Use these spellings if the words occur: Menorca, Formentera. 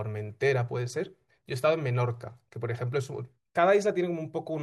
Formentera, puede ser. Yo he estado en Menorca, que por ejemplo es un- cada isla tiene como un poco